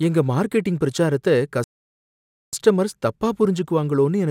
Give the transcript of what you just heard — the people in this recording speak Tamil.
எங்க மார்கெடிங் பிரச்சாரத்த கஸ்டமர்ஸ் தப்பா புரிஞ்சுக்குவாங்களோன்னு